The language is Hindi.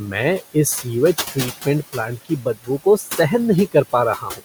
मैं इस सीवेज ट्रीटमेंट प्लांट की बदबू को सहन नहीं पा रहा हूँ।